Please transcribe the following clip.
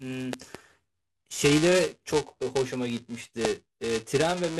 hmm, şeylere çok hoşuma gitmişti. E, tren ve